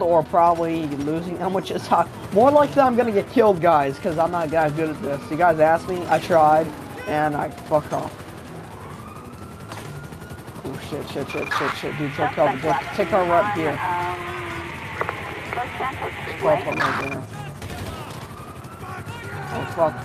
or probably losing. How much is hot? More likely I'm gonna get killed, guys, because I'm not that good at this. You guys asked me, I tried, and I fuck off. Oh shit, shit, shit, shit, shit, dude, take cover, take, take cover right here. Um, fuck on my dinner. Oh fuck,